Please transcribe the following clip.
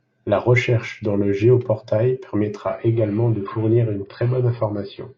La recherche dans le géoportail permettra également de fournir une très bonne information.